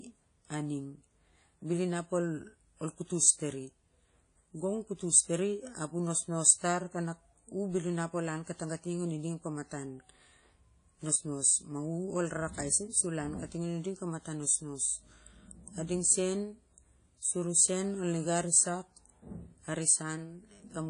aning gong u kutus tari, bel inan ol kutus tari gong u kutus tari a u nosnos tar nak na bel inap ol in katigating on ning to kamatan nosnos u ol rarakai sen sol au kating on i ding kamatan nosnos ading sen sur u sen il niga risak a risen,